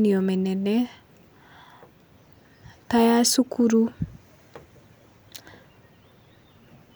mĩnene, ta ya cukuru